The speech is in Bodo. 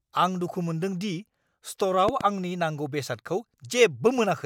आं दुखु मोनदों दि स्ट'रआव आंनि नांगौ बेसादखौ जेबो मोनाखै।